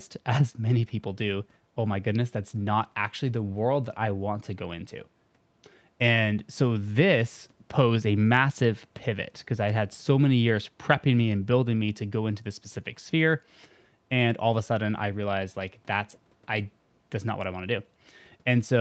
as many people do, oh my goodness, that's not actually the world that I want to go into. And so this posed a massive pivot because I had so many years prepping me and building me to go into this specific sphere. And all of a sudden, I realized like that's I that's not what I want to do. And